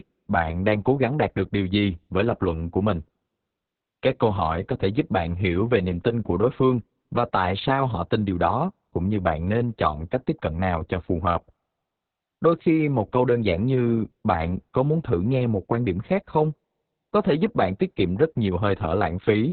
bạn đang cố gắng đạt được điều gì với lập luận của mình. Các câu hỏi có thể giúp bạn hiểu về niềm tin của đối phương và tại sao họ tin điều đó, cũng như bạn nên chọn cách tiếp cận nào cho phù hợp. Đôi khi một câu đơn giản như bạn có muốn thử nghe một quan điểm khác không? Có thể giúp bạn tiết kiệm rất nhiều hơi thở lãng phí